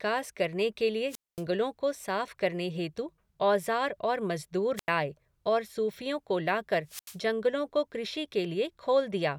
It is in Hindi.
विकास करने के लिए जंगलों को साफ़ करने हेतु औज़ार और मज़दूर लाए और सूफ़ियों को लाकर जंगलों को कृषि के लिए खोल दिए।